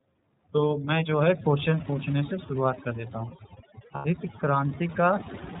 तो मैं जो है क्वेश्चन पूछने से शुरुआत कर देता हूँ हरित क्रांति का